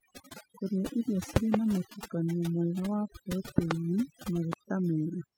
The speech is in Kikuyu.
Kũrĩa irio cirĩ na mũtukanio mwega wa proteini, maguta mega